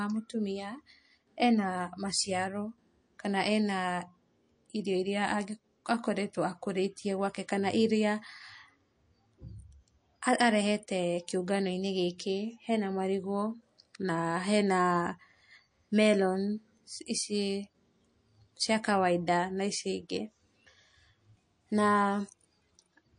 wa mũtumia ena maciaro kana ena irio iria angĩkorwo akũrĩtie gwake kana iria, arehete kĩũngano-inĩ gĩkĩ, hena marigũ na hena melon ici cia kawaida na ici ingĩ, na